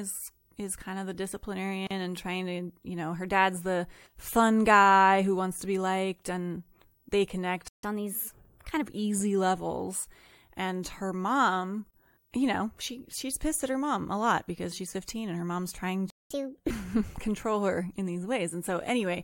is is kind of the disciplinarian and trying to, you know, her dad's the fun guy who wants to be liked and they connect on these kind of easy levels. And her mom, you know, she she's pissed at her mom a lot because she's 15 and her mom's trying to control her in these ways. And so anyway,